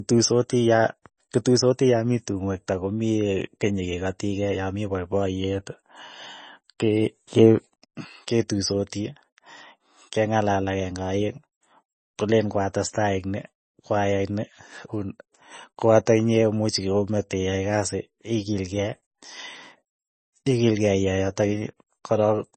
kituisoti ya kituisoti ya mii tumwek ta komii kenye ke kati keiy ya mii poipoyeet, ke- ke- ketuisoti, keng'alalal aeng'e aeng', koleen kwa testai eng' ni, kwa yai ni, kun, koata inyee muuch komateyae kasi ikilkei, ikilkei iyai yotok korok